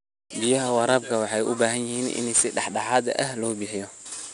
Biyaha waraabka waxay u baahan yihiin in si dhexdhexaad ah loo bixiyo.